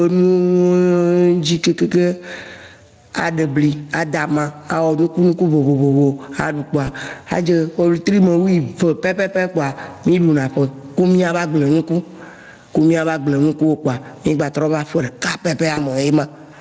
nuwooo dzi kekeke. a ɖe bli. a da ma, awɔ nuku nuku vovovvo a ɖu kpoa. a dzé ƒe wétri mewive me pɛpɛpɛ kpoa, mi ɖuna ƒe ku mia be agblénuku, ku mia be agblénukuwo kpoa, mi gba trɔva Ď ɖeka pɛpɛa me yé wã.